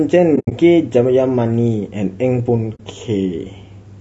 Zhen K Jayamani and Eng Boh Kee